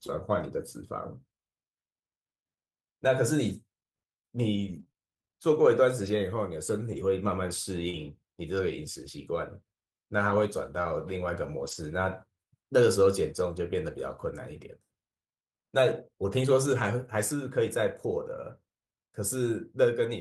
转换你的脂肪。那可是你你做过一段时间以后，你的身体会慢慢适应你这个饮食习惯，那它会转到另外一个模式，那那个时候减重就变得比较困难一点。那我听说是还还是可以再破的，可是那跟你